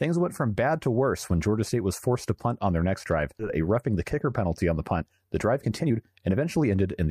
Things went from bad to worse when Georgia State was forced to punt on their next drive, committed a roughing the kicker penalty on the punt, the drive continued and eventually ended in